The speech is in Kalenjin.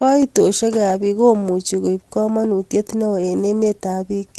Kaitoshek ab pik komuchi koip kamanutyet neo eng emet ak pik